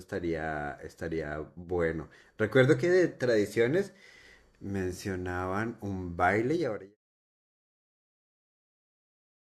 estaría, estaría bueno. Recuerdo que de tradiciones mencionaban un baile y ahora ya no estoy muy seguro cómo se llama. Eh,